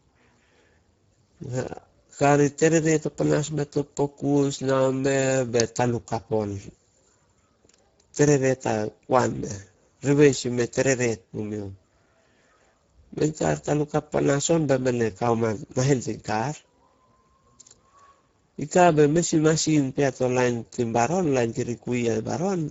Kar i tereret o panas mea to pokus nao meh be tanukap on. Tereret hakoan meh, ribeis i tereret pumioh. Bein kar e tanukap panas on, be men e kao ma nahen tin kar. I ka bei mes in masin pea to lain tin baron, lain kiri kui ai baron,